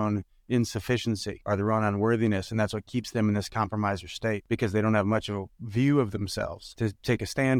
own insufficiency or their own unworthiness. And that's what keeps them in this compromiser state because they don't have much of a view of themselves to take a stand